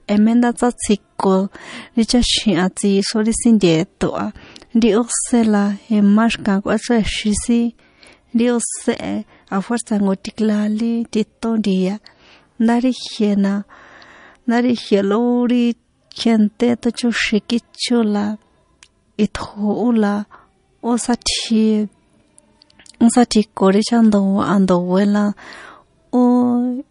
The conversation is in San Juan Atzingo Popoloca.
mé ndá sátsjiko ri cháchjin a tsixro ri sin nteṭo a ri ósé la imá xi̱kaha kꞌuéchrèxin sin ri ósé e afuérza̱ jnko tikjalí tꞌiton ntia ndá ri jie na ndá ri ijie la ó ri gente tóchóxin kícho la itjo ó la ó sátji ó sátjiko ri chajandoa a ndoe la óoo